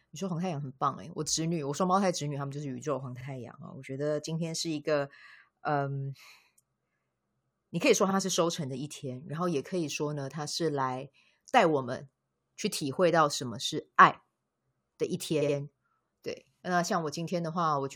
你说黄太阳很棒哎，我侄女，我双胞胎侄女，他们就是宇宙黄太阳啊！我觉得今天是一个嗯。你可以说它是收成的一天，然后也可以说呢，它是来带我们去体会到什么是爱的一天。对，那像我今天的话，我觉